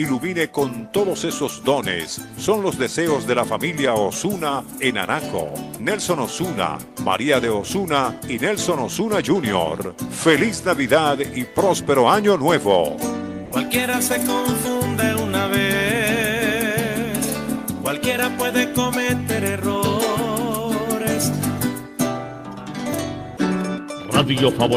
ilumine con todos esos dones. Son los deseos de la familia Osuna en Anaco. Nelson Osuna, María de Osuna y Nelson Osuna Jr. Feliz Navidad y próspero año nuevo. Cualquiera se confunde una vez. Cualquiera puede cometer errores radio